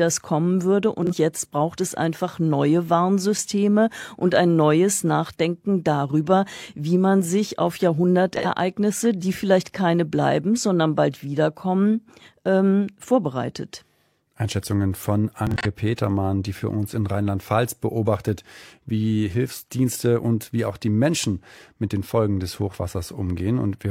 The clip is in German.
das kommen würde und jetzt braucht es einfach neue Warnsysteme und ein neues Nachdenken darüber, wie man sich auf Jahrhundertereignisse, die vielleicht keine bleiben, sondern bald wiederkommen, ähm, vorbereitet. Einschätzungen von Anke Petermann, die für uns in Rheinland-Pfalz beobachtet, wie Hilfsdienste und wie auch die Menschen mit den Folgen des Hochwassers umgehen. Und